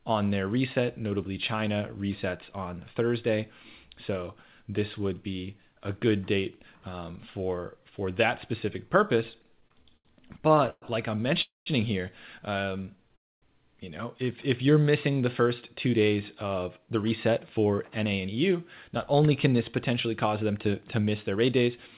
on their reset. Notably, China resets on Thursday, so this would be a good date um, for for that specific purpose. But like I'm mentioning here, um, you know, if if you're missing the first two days of the reset for NA and EU, not only can this potentially cause them to to miss their raid days,